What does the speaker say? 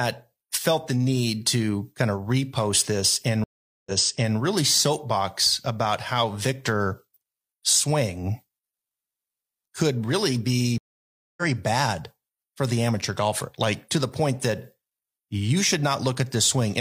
that felt the need to kind of repost this and really soapbox about how Viktor swing could really be very bad for the amateur golfer, like to the point that you should not look at this swing